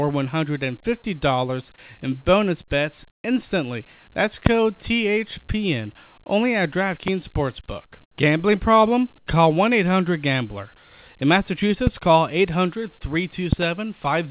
$150 in bonus bets instantly. That's code THPN, only at DraftKings Sportsbook. Gambling problem? Call 1 800 Gambler. In Massachusetts, call 800 327